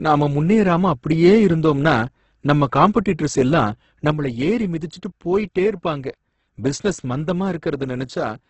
நாம முன்னேறாம அப்படியே இருந்தோம்னா நம்ம காம்பட்டிட்டர்ஸ் எல்லாரும் நம்மள ஏறி மிதிச்சுட்டு போயிட்டே இருப்பாங்க. பிசினஸ் மந்தமா இருக்குறத நினைச்சா